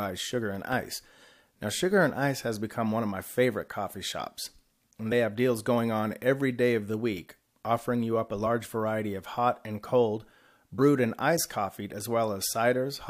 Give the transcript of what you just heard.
by Sugar and Ice. Now, Sugar and Ice has become one of my favorite coffee shops, and they have deals going on every day of the week, offering you up a large variety of hot and cold, brewed and iced coffee, as well as ciders,